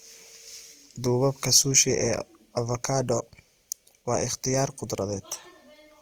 Duubabka sushi ee avocado waa ikhtiyaar khudradeed.